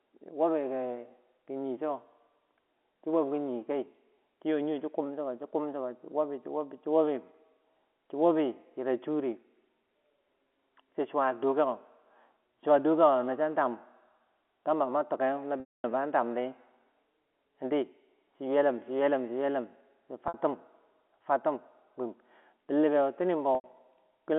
chi wobiri, ki yie cho chiki wob ki yii, chi yoh yiyoh chi kum chi wobi chi wobi yira chu, chi suwa dorkako, no chan dam yadda mi tikeu, nobelendo bo an dam, chi ywelum chi ywelum, chi fertum chifertum di bilibeu, kwani bou ki